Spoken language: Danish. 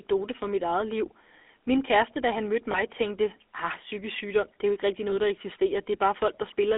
anekdote fra mit eget liv. Min kæreste, da han mødte mig, tænkte, ah, psykisk sygdom, det er jo ikke rigtig noget, der eksisterer, det er bare folk, der spiller